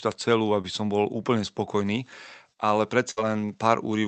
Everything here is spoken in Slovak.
celú, aby som bol úplne spokojný, ale predsa len pár